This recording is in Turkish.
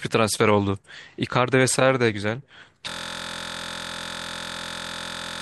bir transfer oldu. Icardi vesaire de güzel.